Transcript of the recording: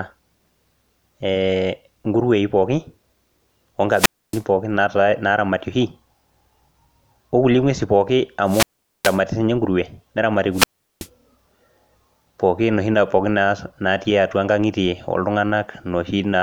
ee inkuruei pooki, oo pookin naaramati oshi. onkulie nguesi pooki eramatii sii ninye enkurue, onkulie pookin oshi. naatii atua, nkang'itie oltunganak inoshi naa